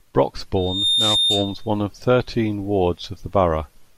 Broxbourne now forms one of thirteen wards of the borough,